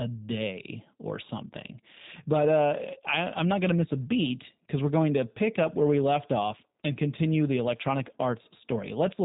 day or something. But uh, I, I'm not going to miss a beat because we're going to pick up where we left off and continue the Electronic Arts story. Let's